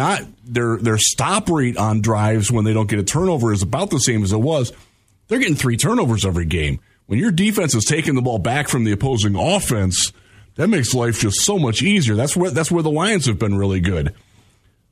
not their their stop rate on drives when they don't get a turnover is about the same as it was. They're getting three turnovers every game. When your defense is taking the ball back from the opposing offense, that makes life just so much easier. That's where that's where the Lions have been really good.